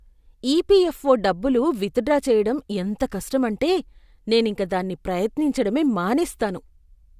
EPFO డబ్బులు withdraw చేయడం ఎంత కష్టమంటే, నేనింక దాన్ని ప్రయత్నించడమే మానేస్తాను.